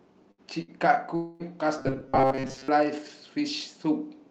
Chi Kak Kuih Custard Puff and Sliced Fish Soup